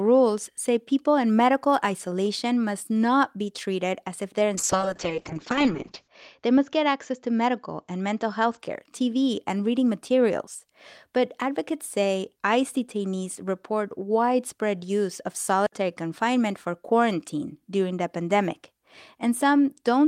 rules say people in medical isolation must not be treated as if they're in solitary confinement. They must get access to medical and mental health care, TV, and reading materials. But advocates say ICE detainees report widespread use of solitary confinement for quarantine during the pandemic and some don't